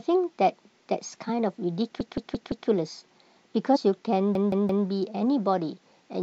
think that that's kind of ridiculous because you can be anybody and